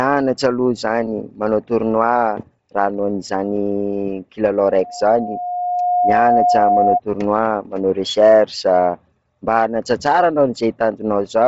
mianatra aloha zany, manao tournoi, raha hanao an'izany kilalao raiky zany, mianatra, manao tournoi, manao recherche mba hanatratraranao an'izay tanjonao zao,